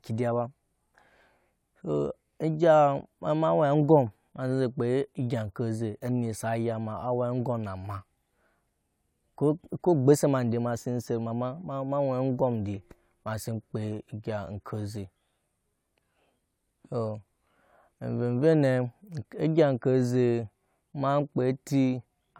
gabakida ba so egya ema ma we aŋgom ema si enze enje kpaa egya oŋke oze anit sa ya ema na we aŋgom na ma ko gbose ema we aŋgom enge ema si kpaa oŋke eze ema kpaa eti